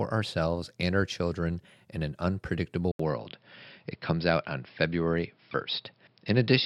for Ourselves and Our Children in an Unpredictable World. It comes out on February 1st. In addition